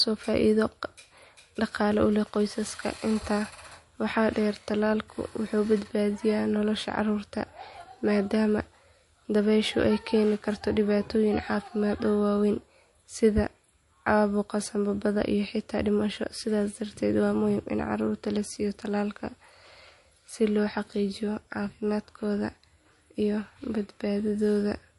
faa’iido dhaqaale u leh qoysaska. Intaa waxaa dheer, tallalku wuxuu badbaadiyaa nolosha carruurta maadaama dabayshu ay keeni karto dhibaatooyin caafimaad oo waaweyn sida caabuqa sambabada iyo xitaa dhimasho. Sidaas darteed waa muhiim in carruurta la siiyo tallaalkan si loo xaqiijiyo caafimaadkooda iyo badbaadadooda